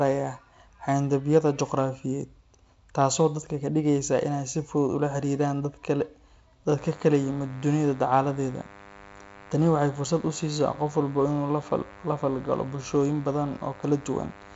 saarayaa xayndaabyada juqraafiyeed, taasoo dadka ka dhigaysa inay si fudud ula xiriiraan dad ka kala yimid dunida dacaladeeda. Tani waxay fursad u siisaa qof walba inuu la falgalo bulshooyin badan oo kala duwan,